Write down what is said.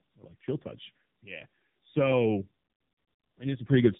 like chill touch. Yeah. So and it's some pretty good